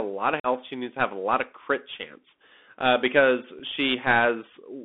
lot of health. She needs to have a lot of crit chance uh, because she has